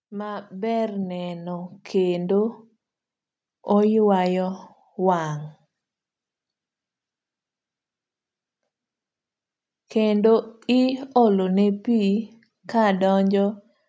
ma ber neno kendo oywayo wang'. Kendo i olone pi ka donjo